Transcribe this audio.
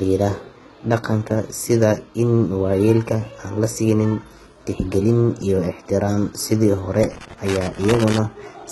xiriira dhaqanka sida in waayeelka aan la siinin tixgelin iyo ixtiraam sidii hore ayaa iyaguna